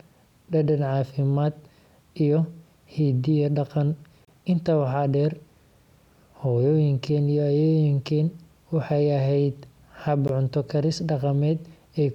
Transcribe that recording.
– dhadhan, caafimaad, iyo hidde dhaqan. Intaa waxaa dheer, hooyooyinkeen iyo ayeeyooyinkeen waxay ahayd hab-cunto karis dhaqameed ay